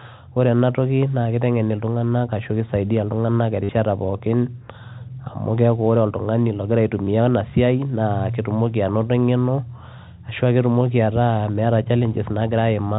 ore ena toki naa kiteng'en iltung'anak ashu kisaidia iltung'anak erishata pookin amu keeku ore oltung'ani ogira aitumia ena toki naa ketumoki anoto eng'eno ashu aa ketumoki ataa meeta challenges naagira aimaa